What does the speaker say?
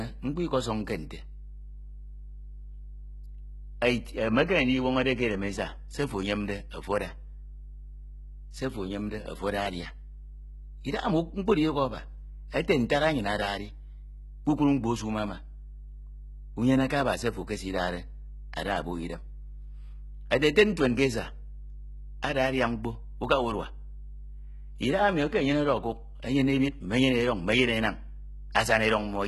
mkpo ikọsọñke ke edem esa se ofo eyemde ofo ada se ofo eyemde ofo ada adia, idahni nkyo oro idukho aba edi kpukpru mkpo idukino aba nyeneke aba se ofo ekesida ada obok idem eteted nted ke esa ada adia mkpo ukaha urua idahami eke enyeneke ọkuk enyene ebi mme enyene eroñ mme enyene unañ asuna eroñ mma